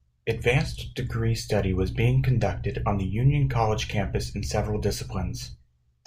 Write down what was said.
Advanced degree study was being conducted on the Union College Campus in several disciplines.